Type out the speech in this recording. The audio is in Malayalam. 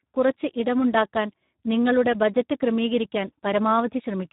കുറച്ച് ഇടമുണ്ടാക്കാൻ നിങ്ങളുടെ ബജറ്റ് ക്രമീകരിക്കാൻ പരമാവധി ശ്രമിക്കുക.